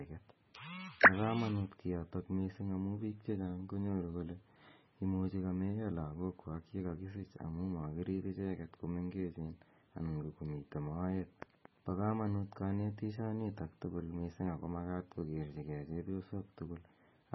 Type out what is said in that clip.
icheget. Po kamanut kiotok missing' amu piik konyoru kole imuchi kameiya lagookwak ye kakisich amu makirip icheget ko mengechen anan ko kokomitei moet. Pa kamanuut kanetishanitak tugul missing' ako makat kokerchigei chepyosok tugul